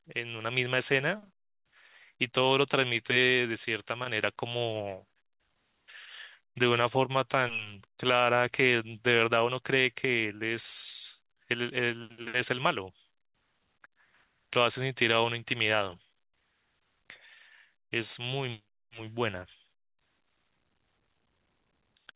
en una misma escena y todo lo transmite de cierta manera como de una forma tan clara que de verdad uno cree que él es, él, él es el malo. Lo hace sentir a uno intimidado. Es muy, muy buena.